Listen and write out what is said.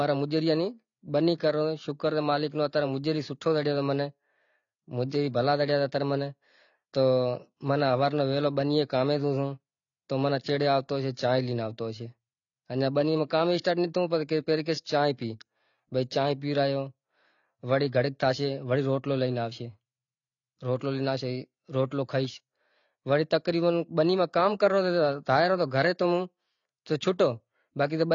مطلب نانکا نانکا چھورا ایئاں ناں رماڑے بھی سے پسے دہاڑو ہوئے دھوم دھام سیں رمیں سیں بھنڈارو بھی کریں سے، بھنڈارا بھی کریں سیں ای آخری ڈینہں تھیو تو اسکول بھی زاشیں ان ایئے نیں مطلب پعروا بدہے ایم اتروائے بیزو علاما اقبال رو ڈینہں بھی سوٹھو سے پنڑ پاکستان روں ملک ہاروں کرے سوٹھوں سوٹھوں کہانڑیوں